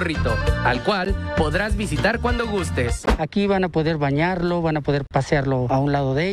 burrito, al cual podrás visitar cuando gustes. Aquí van a poder bañarlo, van a poder pasearlo a un lado de